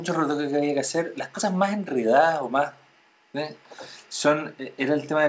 retoque que había que hacer. Las cosas más enredadas o más... ¿eh? Son, eh, era el tema de